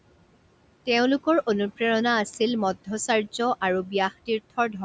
তেওঁলোকৰ অনুপ্ৰেৰণা আছিল মধ্বচাৰ্য আৰু ব্যাসতীৰ্থৰ